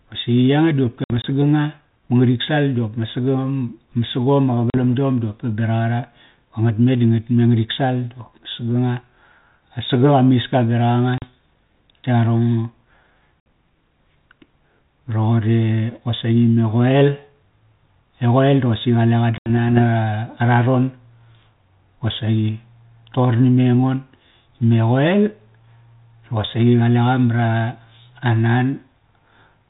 Qosaqi yanga dopki ama saganga, bapop ngarik sal di ama saganga, ma, ma sagom ama qavalam yom diqo pa berak ara va ngatme di ngatme ngarik sal diqop ma saganga. Ma sagak amiska berak anga. Yarong roqor e, qosaqi me qoel. E qoel da qosi qale qa nan ara, araron. Qosaqi toqor na me engon. Me qoel di qosaqi qale qa mara, a nan